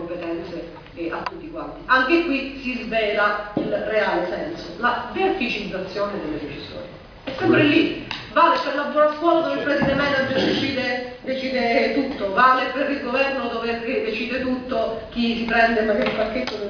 competenze eh, a tutti quanti. Anche qui si svela il reale senso, la verticizzazione delle decisioni. È sempre lì, vale per la buona scuola dove il presidente manager decide, decide, tutto, vale per il governo dove eh, decide tutto chi si prende magari il pacchetto del